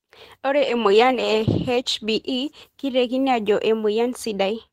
Ore emoyian e HbE keitekini ajo kemoyian sidai.